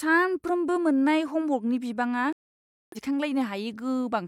सानफ्रोमबो मोन्नाय ह'मवर्कनि बिबाङा दिखांलायनो हायै गोबांथार!